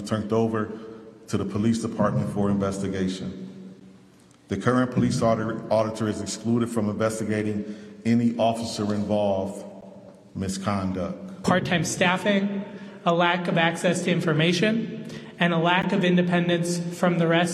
turned over to the police department for investigation. The current police auditor is excluded from investigating any officer involved misconduct. Part time staffing, a lack of access to information, and a lack of independence from the rest